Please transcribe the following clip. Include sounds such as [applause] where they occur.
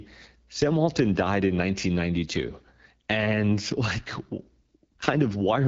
Sam Walton died in 1992. And [laughs] like, kind of why are